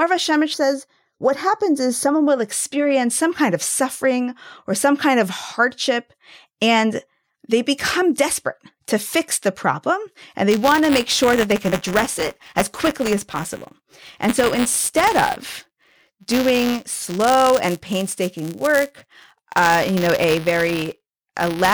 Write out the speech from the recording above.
Va'Shemesh says, what happens is someone will experience some kind of suffering or some kind of hardship and they become desperate to fix the problem and they want to make sure that they can address it as quickly as possible. And so instead of doing slow and painstaking work, uh, you know, a very